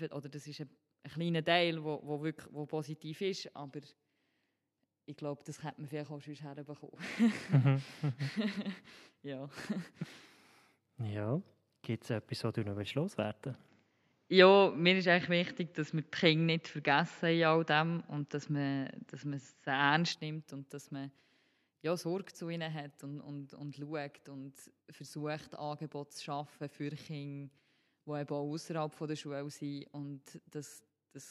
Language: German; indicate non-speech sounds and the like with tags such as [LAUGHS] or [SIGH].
oder das ist ein, ein kleiner Teil, wo, wo, wo positiv ist, aber ich glaube, das hätte man vielleicht auch schon herbekommen. Mhm. [LAUGHS] Mhm. ja. ja. Gibt es etwas, was du noch loswerden willst? Ja, mir ist eigentlich wichtig, dass wir die Kinder nicht vergessen in all dem und dass man, dass man es ernst nimmt und dass man ja, Sorge zu ihnen hat und, und, und schaut und versucht, Angebote zu schaffen für Kinder, die eben auch außerhalb der Schule sind. Und dass,